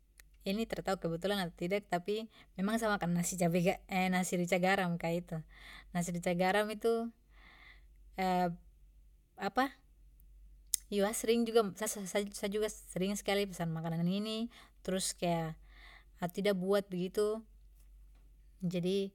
ini tratau kebetulan ato tidak tapi memang sa makan nasi cabe ga nasi rica garam ka itu. Nasi rica garam itu iyo, sa sering juga, sa-sa-sa-sa juga sering skali pesan makanan ini, trus kaya ato tidak buat begitu. Jadi